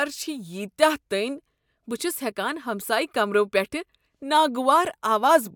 چِھ ییتیاہ تٔنۍ بہٕ چھس ہٮ۪کان ہمسایی کمرو پٮ۪ٹھ ناگوار آوازٕ